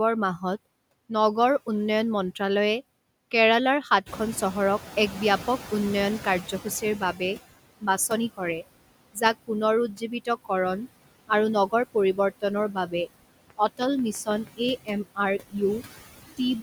নৱেম্বৰমাহত নগৰ উন্নয়ন মন্ত্ৰালয়ে কেৰালাৰ সাতখন চহৰক এক ব্যাপক উন্নয়ন কাৰ্যসূচীৰ বাবে বাছনি কৰে যাক পুনৰুজ্জীৱিতকৰণ আৰু নগৰ পৰিৱৰ্তনৰ বাবে Atal mission A M R U T